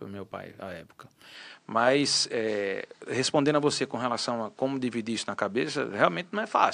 meu pai à época. Mas é, respondendo a você com relação a como dividir isso na cabeça, realmente não é fácil.